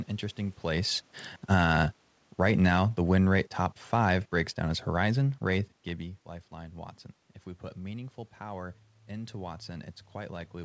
interesting place. Uh, right now, the win rate top five breaks down as Horizon, Wraith, Gibby, Lifeline, Watson. If we put meaningful power into Watson, it's quite likely